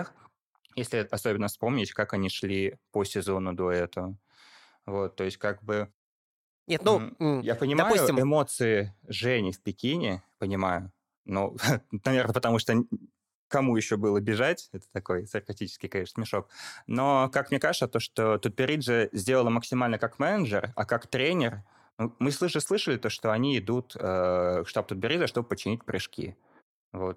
Если особенно вспомнить, как они шли по сезону до этого. Вот, то есть как бы... Нет, ну... Я понимаю допустим... эмоции Жени в Пекине, понимаю, но, наверное, потому что кому еще было бежать, это такой саркастический, конечно, мешок, Но, как мне кажется, то, что Тутпериджи сделала максимально как менеджер, а как тренер, ну, мы слышали, слышали то, что они идут э, в штаб Тутберидзе, чтобы починить прыжки. Вот